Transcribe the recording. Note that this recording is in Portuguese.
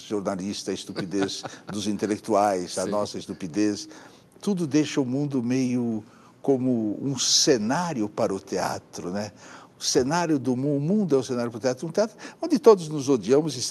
jornalistas, a estupidez dos intelectuais, Sim. a nossa estupidez, tudo deixa o mundo meio como um cenário para o teatro, né? O cenário do mundo, o mundo é o cenário proteto, um teatro onde todos nos odiamos e